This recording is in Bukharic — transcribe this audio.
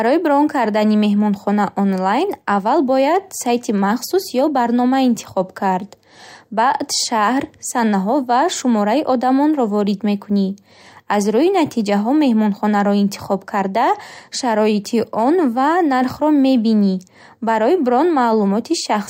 Барои брон кардани меҳмонхона онлайн, аввал бояд сайти махсус ё барнома интихоб кард. Баъд шаҳр, санаҳо ва шумораи одамонро ворид мекунӣ. Аз рӯи натиҷаҳо меҳмонхонаро интихоб карда, шароити он ва нархро мебинӣ. Барои брон, маълумоти шахсӣ